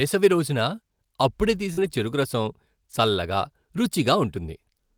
వేసవి రోజున అప్పుడే తీసిన చెరకురసం చల్లగా, రుచిగా ఉంటుంది.